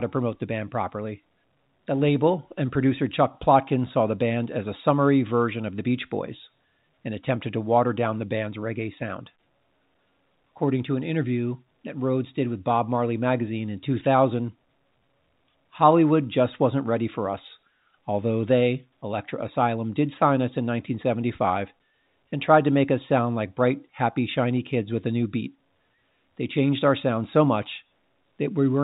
to promote the band properly. The label and producer Chuck Plotkin saw the band as a summery version of the Beach Boys and attempted to water down the band's reggae sound. According to an interview that Rhodes did with Bob Marley magazine in 2000, Hollywood just wasn't ready for us, although they, Elektra Asylum, did sign us in 1975 and tried to make us sound like bright, happy, shiny kids with a new beat. They changed our sound so much that we weren't